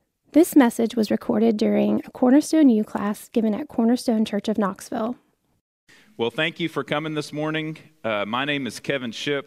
This message was recorded during a Cornerstone U class given at Cornerstone Church of Knoxville. Well, thank you for coming this morning. Uh, my name is Kevin Ship,